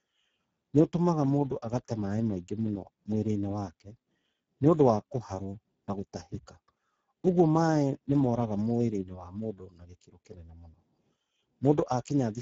nĩ ũtũmaga mũndũ agate maaĩ maingĩ mũno mwĩrĩ-inĩ wake, nĩ ũndũ wa kũharwo na gũtahĩka. Ũguo maaĩ nĩ moraga mwĩrĩ-inĩ wa mũndũ na gĩkĩro kĩnene mũno. Mũndũ akinya